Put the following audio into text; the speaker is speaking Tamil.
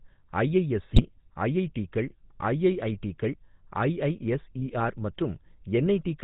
ஐஐஎஸ்சி, ஐஐடிகள், ஐஐஐடிகள், ஐஐஎஸ்ஈஆர் மற்றும் என்ஐடிகளின்